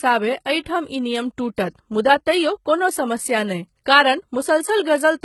हिसाबेँ एहि ठाम ई नियम टूटत मुदा तैयो कोनो समस्या नहि कारण मुसलसल गजल